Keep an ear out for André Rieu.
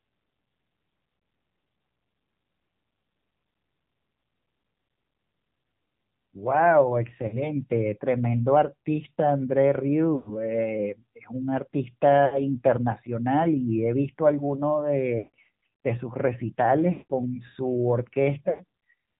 Wow, excelente, tremendo artista André Rieu. eh, es un artista internacional y he visto alguno de, de sus recitales con su orquesta.